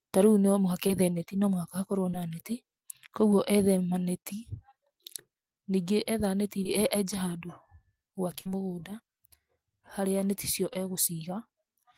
tarĩu nomũhaka ethe beti, nomũhaka hakorwo na neti, koguo ethe maneti, ningĩ etha neti e enje handũ gwake mũgũnda, harĩa neti icio, egũciga,